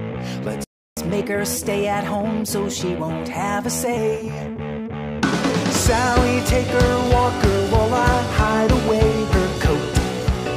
Let's make her stay at home so she won't have a say. Sally, take her walker while I hide away her coat.